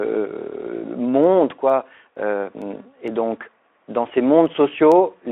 euh, mondes, quoi. et donc, dans ces mondes sociaux,